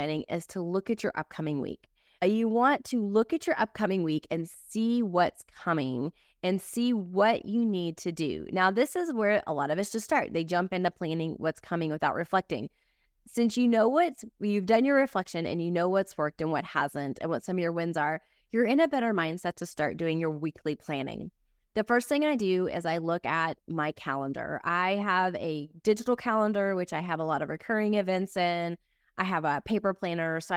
planning is to look at your upcoming week. Uh, you want to look at your upcoming week and see what's coming and see what you need to do. Now, this is where a lot of us just start. They jump into planning what's coming without reflecting. Since you know what's, you've done your reflection and you know what's worked and what hasn't and what some of your wins are, you're in a better mindset to start doing your weekly planning the first thing I do is I look at my calendar. I have a digital calendar, which I have a lot of recurring events in. I have a paper planner. So